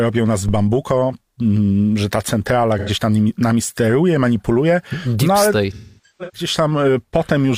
robią nas w bambuko, mm, że ta centrala gdzieś tam nimi, nami steruje, manipuluje. Deep no, ale, state. Ale gdzieś tam y, potem już